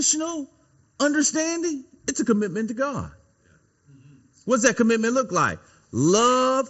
understanding, it's a commitment to God. What's that commitment look like? Love